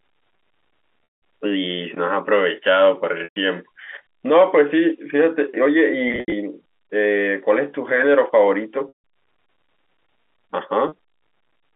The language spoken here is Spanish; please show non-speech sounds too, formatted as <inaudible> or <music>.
<laughs> y no has aprovechado por el tiempo. No, pues sí, fíjate, oye, ¿y eh, cuál es tu género favorito? Ajá.